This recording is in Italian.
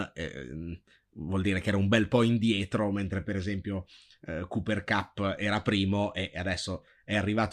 eh, vuol dire che era un bel po' indietro, mentre per esempio eh, Cooper Cup era primo e adesso è arrivato